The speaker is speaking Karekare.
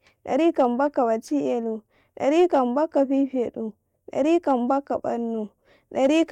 ɗarika humbad ka baci belu, ɗarika humbad ka fifeɗu, ɗarika